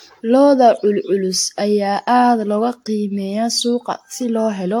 Lo'da culculus ayaa aad loogu qiimeeyaa suuqa si loo helo